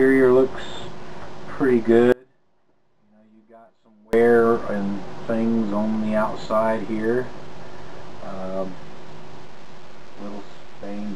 interior looks pretty good wear and things on the outside here